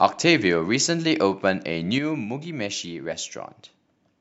Octavio recently opened a new Mugi Meshi Restaurant